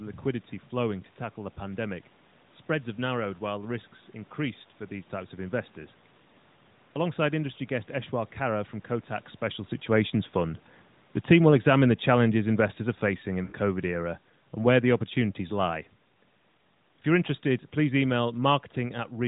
liquidity flowing to tackle the pandemic, spreads have narrowed while risks increased for these types of investors. Alongside industry guest Eshwar Karra from Kotak Special Situations Fund, the team will examine the challenges investors are facing in COVID era and where the opportunities lie. If you're interested, please email marketing at